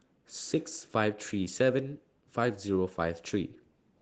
six five three seven five Zero five three